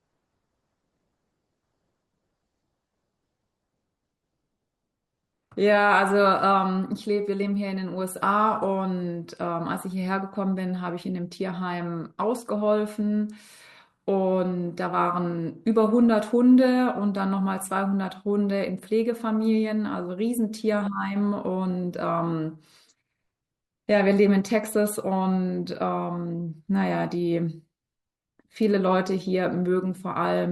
Ja, also ähm, ich lebe, wir leben hier in den USA und ähm, als ich hierher gekommen bin, habe ich in dem Tierheim ausgeholfen und da waren über hundert Hunde und dann nochmal 200 Hunde in Pflegefamilien, also Riesentierheim und ähm, ja, wir leben in Texas und ähm, naja, die Viele Leute hier mögen vor allem